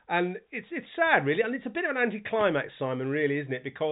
And it's it's sad, really, and it's a bit of an anticlimax, Simon, really, isn't it? Because